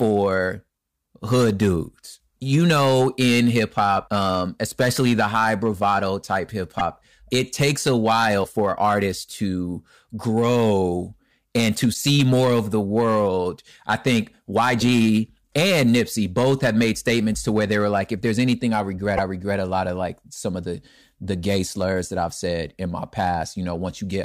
for hood dudes. You know, in hip hop, um, especially the high bravado type hip hop, it takes a while for artists to grow and to see more of the world. I think YG and Nipsey both have made statements to where they were like, if there's anything I regret, I regret a lot of like some of the the gay slurs that I've said in my past. You know, once you get